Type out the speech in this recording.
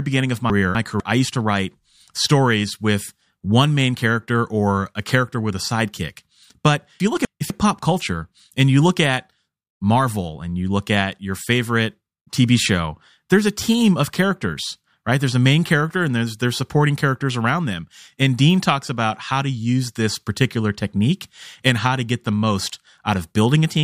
beginning of my career, I used to write stories with one main character or a character with a sidekick. But if you look at pop culture and you look at Marvel and you look at your favorite TV show, there's a team of characters, right? There's a main character and there's there's supporting characters around them. And Dean talks about how to use this particular technique and how to get the most out of building a